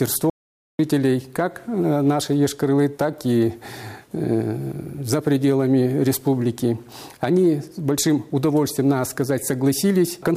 мастерством жителей как э, нашей Ешкарылы, так и э, за пределами республики. Они с большим удовольствием, надо сказать, согласились.